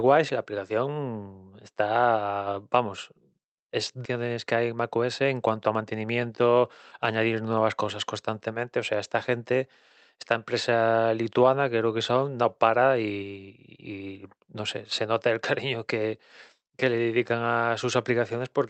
guays y la aplicación está, vamos, es de aplicaciones que hay en macOS en cuanto a mantenimiento, añadir nuevas cosas constantemente. O sea, esta gente, esta empresa lituana, creo que son, no para y, no sé, se nota el cariño que, que, le dedican a sus aplicaciones porque